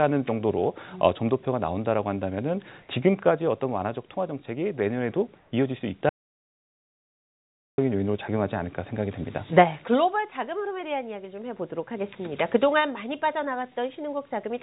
유지하는 정도로 어, 점도표가 나온다라고 한다면은 지금까지 어떤 완화적 통화 정책이 내년에도 이어질 수 있다라는 요인으로 작용하지 않을까 생각이 됩니다. 네, 글로벌 자금 흐름에 대한 이야기를 좀 해보도록 하겠습니다. 그동안 많이 빠져나갔던 신흥국 자금이